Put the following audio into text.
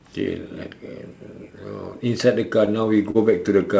K like uh uh uh inside the car now we go back to the car